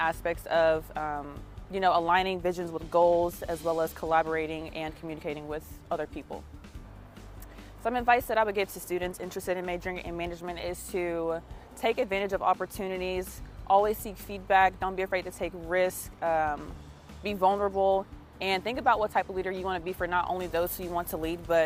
aspects of um, you know, aligning visions with goals as well as collaborating and communicating with other people. Some advice that I would give to students interested in majoring in management is to take advantage of opportunities, always seek feedback, don't be afraid to take risks, um, be vulnerable, and think about what type of leader you want to be for not only those who you want to lead, but